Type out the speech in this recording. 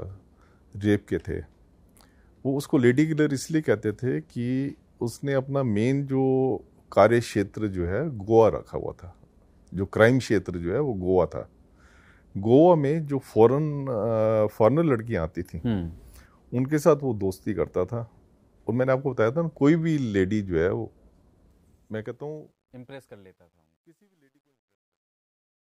Rape के थे वो उसको लेडी किलर इसलिए कहते थे कि उसने अपना मेन जो कार्य क्षेत्र जो है गोवा रखा हुआ था जो क्राइम क्षेत्र जो है वो गोवा था गोवा में जो फॉरन फॉरनर लड़कियाँ आती थी हम्म। उनके साथ वो दोस्ती करता था और मैंने आपको बताया था ना कोई भी लेडी जो है वो मैं कहता हूँ इम्प्रेस कर लेता था उनको किसी भी लेडी को इम्प्रेस कर लेता चाहे वो